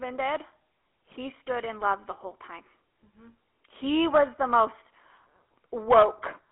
did? He stood in love the whole time. Mm-hmm. He was the most woke